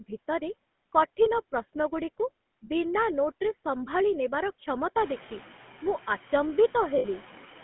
ଭିତରେ କଠିନ ପ୍ରଶ୍ନଗୁଡ଼ିକୁ ବିନା ନୋଟ୍‌ରେ ସମ୍ଭାଳିନେବାର କ୍ଷମତା ଦେଖି ମୁଁ ଆଚମ୍ବିତ ହେଲି।